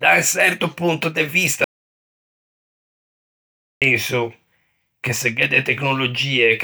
Da un çerto ponto de vista senso che se gh'é de tecnologie che